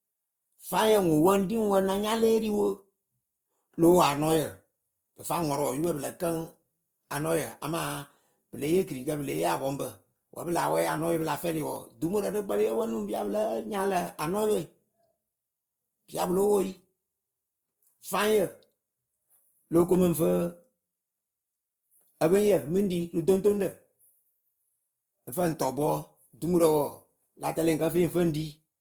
Fáŋyǝ ŋwɨ wǝriŋwǝ na nya lée ri wǝ. lóo wo anɔyǝ. Pɨ faŋ ŋɔrɔ oyupǝ pɨ lǝ kǝŋ anɔyǝ amaa pɨle yee kɨrikǝ pɨle yee apɔŋbǝ wǝ pɨ la wɛ anɔye pɨla fɛlɩ wɔɔ, dumurɨ nɨ kpɛlɩ oponuŋ pɨ ya pɨ láa nyalɨ anɔyǝwe pɨya pɨ lóo woyi fáŋyǝ lóo ko mɨŋ fɨ ǝpɨŋyǝ mɨŋ ɖi rɨ doŋtoŋɖǝ, nɨ faŋ tɔbɔ dumurǝ wɔɔ la tɛlɩ ŋ kǝ fɨyɩ ŋ fɨ ŋ ɖi.